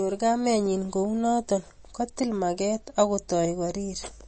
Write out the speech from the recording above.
kamenyi kounoto, kotil maget akotoi korir